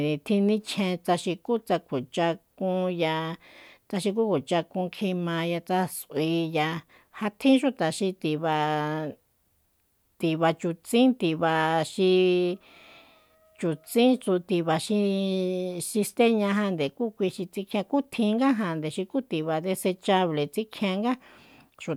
tjinichjen tsa xukútsa kjua chakunya tsa xuku kjua chakun kjimaya tsa s'uiya ja tjin xuta xi tiba- tiba chutsin tiba xi chutsin tu tiba xi- xi steña jande kú kui xi tsikjien ku tjingajande xuku tiba desechable tsikjienga